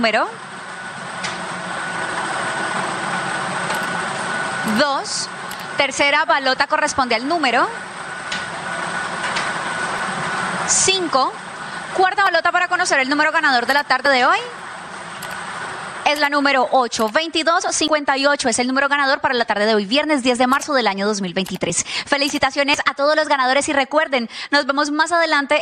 número Dos. Tercera balota corresponde al número 5. Cuarta balota para conocer el número ganador de la tarde de hoy es la número 8. 2258 es el número ganador para la tarde de hoy, viernes 10 de marzo del año 2023. Felicitaciones a todos los ganadores y recuerden, nos vemos más adelante